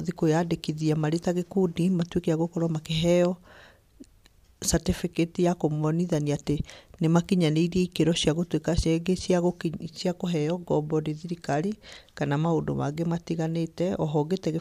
gũthiĩ kwĩyandĩkithia marĩ ta gĩkundi matwĩke a gũkorwo makĩheo certificate ya kũmonithania atĩ nĩmakinyanĩirie ikĩro cia gũtwĩka ciaingĩ cia kũheo ngombo nĩ thirikari, kana maũndũ mangĩ matiganĩte, oho ũngĩte